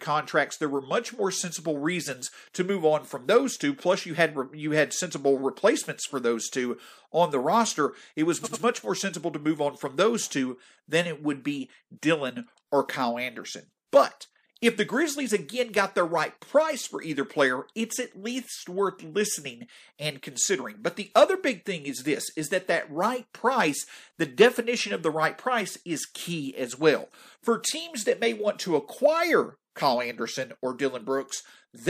contracts. There were much more sensible reasons to move on from those two. Plus, you had you had sensible replacements for those two on the roster. It was much more sensible to move on from those two than it would be Dillon or Kyle Anderson. But if the Grizzlies again got the right price for either player, it's at least worth listening and considering. But the other big thing is this is that that right price, the definition of the right price is key as well. For teams that may want to acquire Kyle Anderson or Dillon Brooks, their